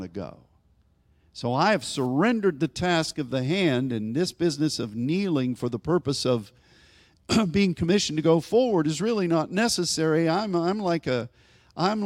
to go. So I have surrendered the task of the hand in this business of kneeling for the purpose of being commissioned to go forward is really not necessary. I'm, I'm, like, a, I'm